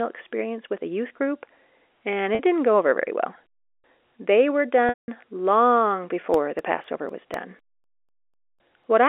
experience with a youth group, and it didn't go over very well. They were done long before the Passover was done. What I